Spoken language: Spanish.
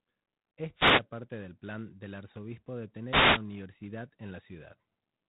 Esto era parte del plan del arzobispo de tener una universidad en la ciudad.